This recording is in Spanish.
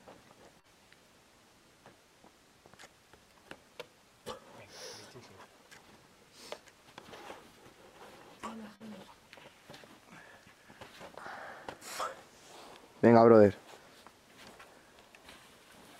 Venga, brother.